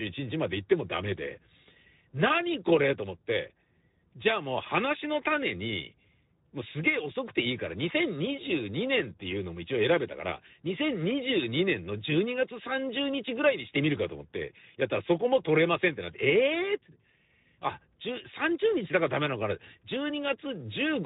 31日まで行ってもダメで、何これと思って、じゃあもう話の種に、もうすげえ遅くていいから、2022年っていうのも一応選べたから、2022年の12月30日ぐらいにしてみるかと思って、やったらそこも取れませんってなって、ええー、って。あ、30日だからダメなのかな ?12 月15